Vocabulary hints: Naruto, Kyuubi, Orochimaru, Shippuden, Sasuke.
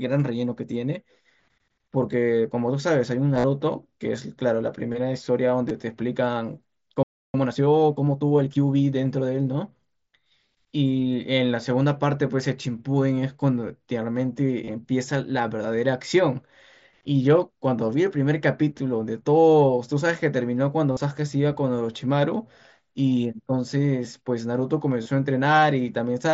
gran relleno que tiene. Porque, como tú sabes, hay un Naruto, que es, claro, la primera historia donde te explican cómo nació, cómo tuvo el Kyuubi dentro de él, ¿no? Y en la segunda parte, pues el Shippuden es cuando realmente empieza la verdadera acción. Y yo, cuando vi el primer capítulo, donde todos, tú sabes que terminó cuando Sasuke se iba con Orochimaru, y entonces, pues Naruto comenzó a entrenar y también